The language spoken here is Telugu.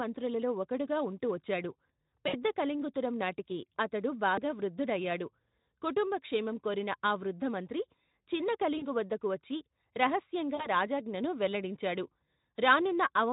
మంత్రులలో ఒకడుగా ఉంటూవచ్చాడు పెద్దకళింగుతరం నాటికి అతడు బాగా వృద్దుడయ్యాడు కుటుంబ క్షేమం కోరిన ఆ వృద్దమంత్రి చిన్నకళింగు వద్దకు వచ్చి రహస్యంగా రాజాజ్ఞను వెల్లడించాడు రానున్న